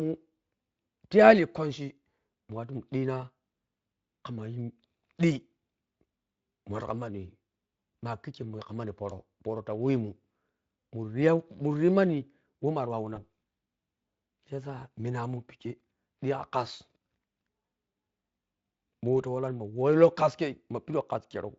te iyali kwanchi mun watu miun dhinha khammayi watu mun dhinha khammayi dhi min watu khammanhiwah ma a gkikhem mun wom kha wanhi phorom phoro ta wahmun munyi munri mannhi wah munari wawanan siyasa mina mun pekhe dhikhakas ma wah ta waran danwoli kha kaskhe ma pdhiwah kas khe ma pidhiwah kas